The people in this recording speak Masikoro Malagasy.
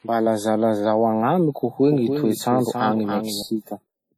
Mba lazalazao agnamiko hoe gny toetsandro agny Meksika?